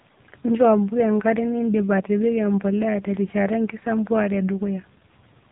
Nchoo mpuka enkare tenindip atipiki embolea terishata enkisampuare e dukuya.